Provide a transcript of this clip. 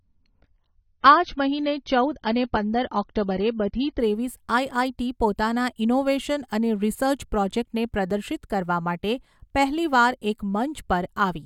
આ જ મહિને ચૌદ અને પંદર ઑક્ટોબરે બધી ત્રેવીસ આઈઆઈટી પોતાના ઇનૉવેશન અને રીસર્ચ પ્રૉજેક્ટને પ્રદર્શિત કરવા માટે પહેલી વાર એક મંચ પર આવી.